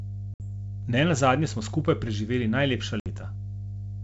Nenazadnje smo skupaj preživeli najlepša leta.